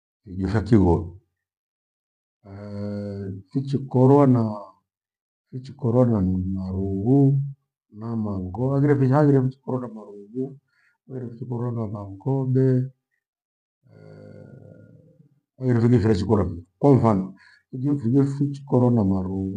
fijo fya kighonu fichikorwa na- fichikorwa nan- marughu na mango- haghire fichihaghire fichikora na marughu, ere fichikorwa na mangobe heghire vingine vichikorwa kijo- kwamfano fijo fijefichikorwa na marughu